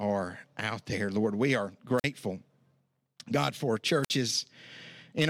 are out there. Lord, we are grateful, God, for churches in